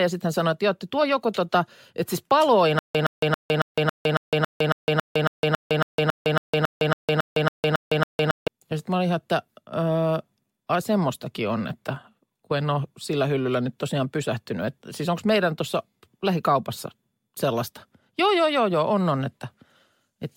ja sitten hän sanoi, että tuo joko tota, että siis paloina Ja sitten mä olin ihan, että ai semmoistakin on, että kun en ole sillä hyllyllä nyt tosiaan pysähtynyt. Että, siis onko meidän tuossa lähikaupassa sellaista? Joo, joo, joo, joo, on, on, että, että